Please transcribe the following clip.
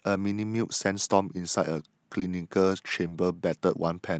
a mini mu sandstorm inside a cylindrical chamber battered one